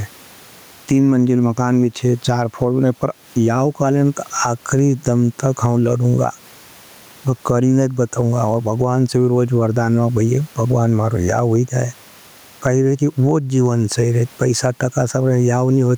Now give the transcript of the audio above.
तक ह। करूँगा तक बताऊंगा, और भगवान से भी रोज वर्दान वाई, भगवान मारु याओ ही जाए, कही रहे है कि वो जीवन सही रहे है। पैसा, टका सही रहे है, याओ नहीं होता,